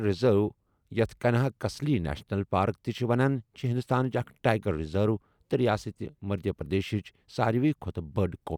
reserve, یتھ Kanha Kisli national park تہِ چھِ وَنان چھِ ہندوستانٕچ اکھ ٹائیگر ریزرو تہٕ ریاست مدھیہ پردیشٕچ ساروِی کھوتہٕ بٔڑ